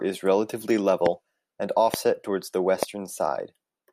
is relatively level, and offset toward the western side.